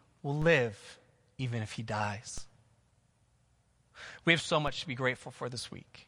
will live even if he dies. We have so much to be grateful for this week.